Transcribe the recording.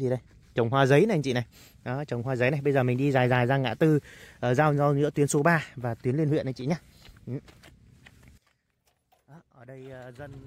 gì đây trồng hoa giấy này anh chị này đó trồng hoa giấy này bây giờ mình đi dài dài ra ngã tư uh, giao giao giữa tuyến số 3 và tuyến liên huyện anh chị nhé ừ ở đây ờ, dân